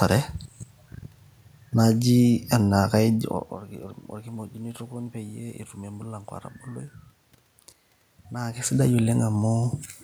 naji enakaijo orkimojino itukuny peyie etum emilanko ataboloyu. Na kesidai oleng' amu,